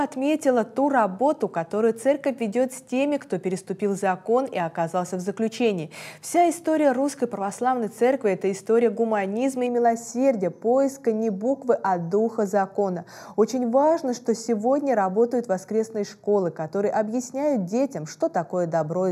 отметила ту работу, которую церковь ведет с теми, кто переступил закон и оказался в заключении. Вся история Русской Православной Церкви – это история гуманизма и милосердия, поиска не буквы, а духа закона. Очень важно, что сегодня Сегодня работают воскресные школы, которые объясняют детям, что такое добро и